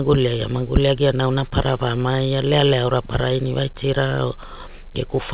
maguliai a maguli agi ana auna para va vaia lealea aura para inivaitira o geku